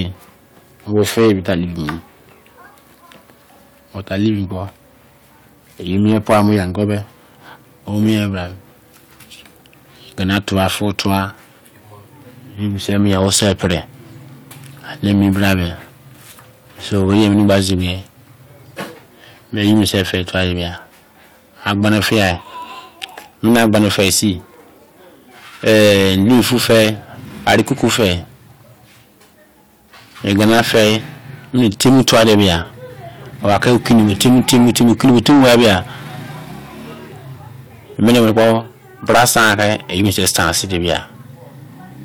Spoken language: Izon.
yefe bitter leaf water leaf kpo ye mien pamor ango. be mien bra. igene tua, fon tua ye bosa mien al- se pre. anne emi bra me. So nu bra ke zi. be, me. nye se feh tua- de ba, agbo no fia, mene agbono, fe. se eh, idemo fu feh, arikoko feh. igene feh te. nu tua de bia. okini temn. temn. hia. emene akpo bra san, ye. bo san